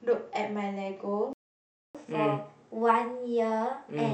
look at my Lego for one year